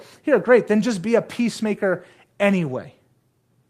Here, great, then just be a peacemaker anyway.